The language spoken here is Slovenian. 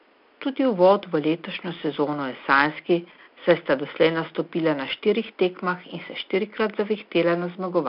Tudi uvod v letošnjo sezono je sanjski, saj sta doslej nastopila na štirih tekmah in se štirikrat zavihtela na